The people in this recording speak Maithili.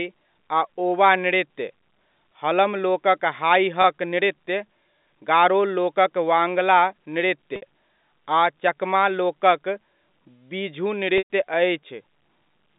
आ ओवा नृत्य, हलम लोकक हाइ हक नृत्य, गारो लोकक वांगला नृत्य आ चकमा लोकक बिझु नृत्य अछि।